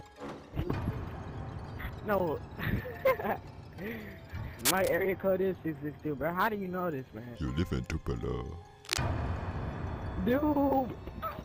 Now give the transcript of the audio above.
No. my area code is 662, bro. How do you know this, man? You live in Tupelo. Dude.